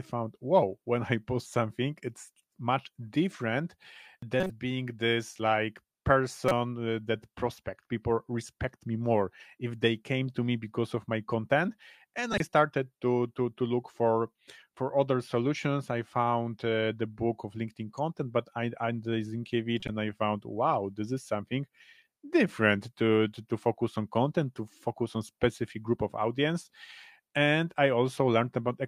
found, whoa, when I post something, it's much different than being this like person uh, that prospect people respect me more if they came to me because of my content and i started to to to look for for other solutions i found uh, the book of linkedin content but i andrei Zinkevich and i found wow this is something different to, to to focus on content to focus on specific group of audience and i also learned about